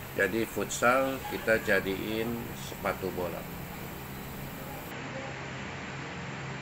Jadi futsal kita jadiin sepatu bola.